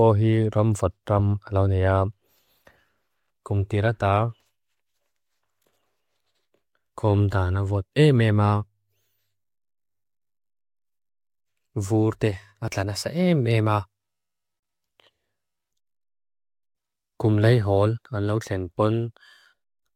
hi ram fat ram alaunea. Kum tirata, kum danavot emema, vurte atlanasa emema. Kum leihol alauchenpun